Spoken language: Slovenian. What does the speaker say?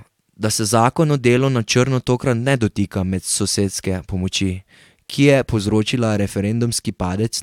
da se zakon o delu na črno tokrat ne dotika medsosedske pomoči, ki je povzročila referendumski padec